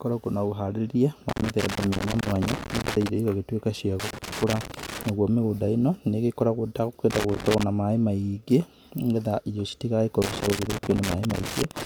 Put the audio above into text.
ĩgĩkoragwo na ũharĩrĩria wa mĩthemba mwanya mwanya nĩgetha irio igagĩtuĩka cia gũgĩkũra. Naguo mĩgũnda ĩno, nĩ ĩgĩkoragwo ĩtagĩkwenda gũgĩkorwo na maĩ maingĩ nĩ getha irio citigagĩkorwo cia gũgĩthũkio nĩ maĩ maingĩ.